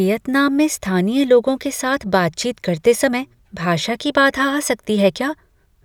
Vietnam में स्थानीय लोगों के साथ बातचीत करते समय भाषा की बाधा आ सकती है क्या?